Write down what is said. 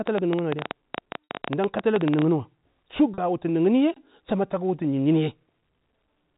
wadiya ndah katalaga nanwa tsu ga wutu nankhani kuma tsakwutu nini